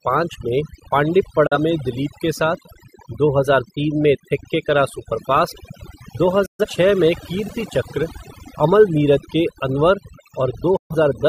पाँच में पांडिप्पडा में दिलीप के साथ, दो हजार तीन में थेक्केकरा सुपरफास्ट, दो हजार छः में कीर्तिचक्र, अमल नीरद के अनवर और दो हजार दस